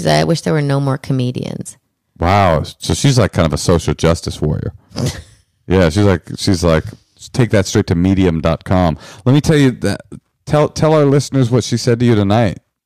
said, I wish there were no more comedians. Wow. So she's like kind of a social justice warrior. yeah. She's like, she's like, take that straight to medium.com. Let me tell you that, tell, tell our listeners what she said to you tonight.